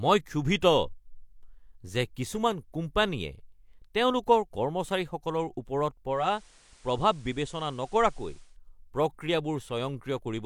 মই ক্ষোভিত যে কিছুমান কোম্পানীয়ে তেওঁলোকৰ কৰ্মচাৰীসকলৰ ওপৰত পৰা প্ৰভাৱ বিবেচনা নকৰাকৈ প্ৰক্ৰিয়াবোৰ স্বয়ংক্ৰিয়